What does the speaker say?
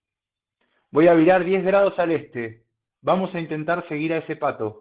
voy a virar diez grados al Este. vamos a intentar seguir a ese pato